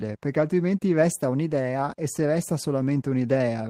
perché altrimenti resta un'idea e se resta solamente un'idea,